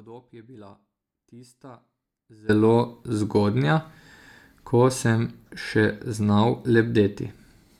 zelo zgodnja, ko sem še znal lebdeti.